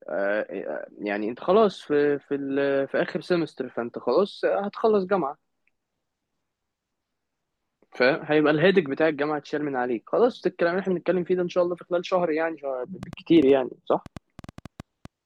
آه، يعني انت خلاص في في ال- في اخر سمستر فانت خلاص هتخلص جامعه فاهم هيبقى الهيدك بتاع الجامعه اتشال من عليك خلاص الكلام اللي احنا بنتكلم فيه ده ان شاء الله في خلال شهر يعني شهر بالكتير يعني صح